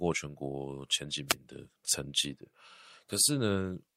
过全国前几名的成绩的。可是呢，